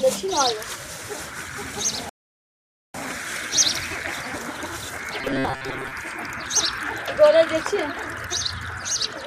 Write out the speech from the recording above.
de çınar.